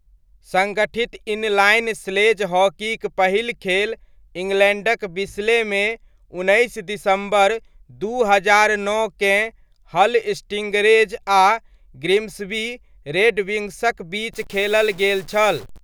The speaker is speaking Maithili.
सङ्गठित इनलाइन स्लेज हॉकीक पहिल खेल इङ्ग्लैण्डक बिस्लेमे, उन्नैस दिसम्बर, दू हजार नओकेँ हल स्टिङ्गरेज आ ग्रिम्सबी रेडविन्ग्सक बीच खेलल गेल छल।